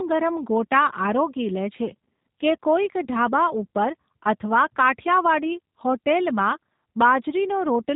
ગરમ ગોટા આરોગી લેછે, કે કોઈક ઢાબા ઉપર અથવા કાઠિયાવાડી હોટેલમાં બાજરીનો રોટલો